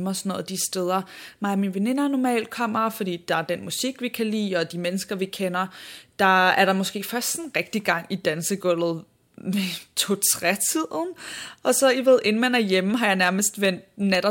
og sådan noget, de steder, mig og mine veninder normalt kommer, fordi der er den musik, vi kan lide, og de mennesker, vi kender, der er der måske først sådan rigtig gang i dansegulvet to-tre tiden. Og så, I ved, inden man er hjemme, har jeg nærmest vendt nat